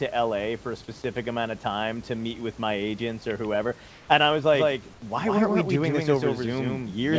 to LA for a specific amount of time to meet with my agents or whoever and I was like why weren't we doing this over Zoom years yeah. like